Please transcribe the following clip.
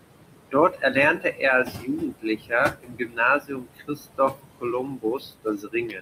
Dort erlernte er als Jugendlicher im Gymnasium Christoph Columbus das Ringen.